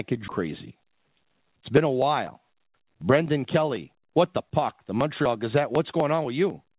could crazy. It's been a while. Brendan Kelly, what the puck? The Montreal Gazette, what's going on with you?